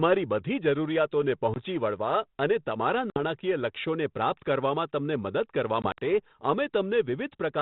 તમારી બધી જરૂરિયાતોને પહોંચી વળવા અને તમારા નાણાકીય લક્ષ્યોને પ્રાપ્ત કરવામાં તમને મદદ કરવા માટે, અમે તમને વિવિધ